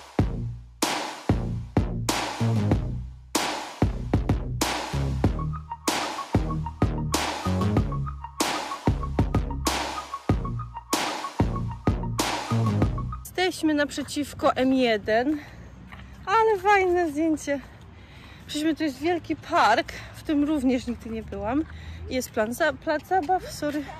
Jesteśmy naprzeciwko M1, ale fajne zdjęcie. Przyszliśmy, to jest wielki park, w tym również nigdy nie byłam. Jest plan za, plac zabaw, sorry.